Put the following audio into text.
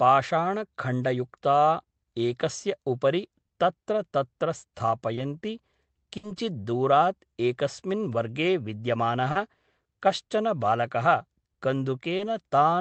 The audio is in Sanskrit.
सप्तपाशाणखण्डयुक्ता एकस्य उपरि तत्र तत्र स्थापयन्ति किञ्चिद्दूरात् एकस्मिन् वर्गे विद्यमानः कश्चन बालकः कन्दुकेन तान्